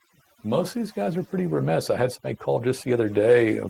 most of these guys are pretty remiss. I had somebody call just the other day. I was